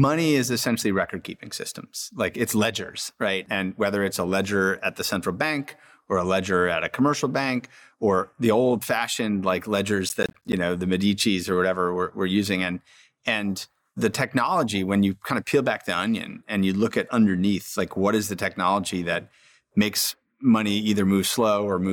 money is essentially record keeping systems. Like it's ledgers, right? And whether it's a ledger at the central bank or a ledger at a commercial bank or the old fashioned like ledgers that, you know, the Medicis or whatever were, were using. And, and the technology, when you kind of peel back the onion and you look at underneath, like what is the technology that makes money either move slow or move